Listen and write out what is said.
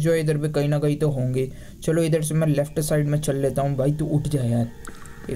जो है इधर पे कहीं ना कहीं तो होंगे चलो इधर से मैं लेफ्ट साइड में चल लेता हूँ भाई तू उठ जाए यार